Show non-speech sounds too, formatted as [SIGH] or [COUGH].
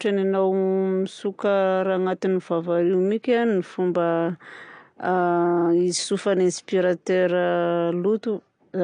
ohatran'ny anao mitsoka raha agnatin'ny vava io miky a ny fomba a [HESITATION] hitsofan'ny aspiratera loto